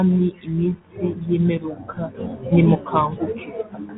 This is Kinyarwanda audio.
iminsi y’imperuka nimukanguke